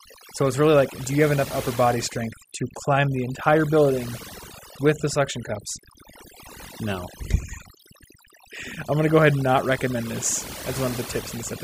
So it's really like, do you have enough upper body strength to climb the entire building with the suction cups? No. I'm going to go ahead and not recommend this as one of the tips in this